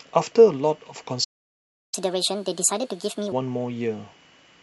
after A lot of consideration they decided to give me one more year